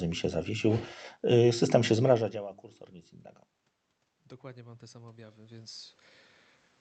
mi się zawiesił. Y, system się zmraża, działa kursor, nic innego. Dokładnie mam te same objawy, więc